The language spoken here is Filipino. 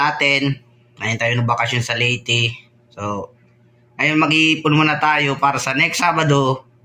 natin. Ngayon tayo ng bakasyon sa Leyte. So, ngayon mag-iipon muna tayo para sa next Sabado.